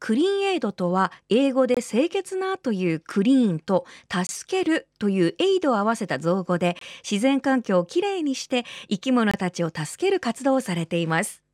クリーンエイドとは英語で清潔なというクリーンと助けるというエイドを合わせた造語で自然環境をきれいにして生き物たちを助ける活動をされています。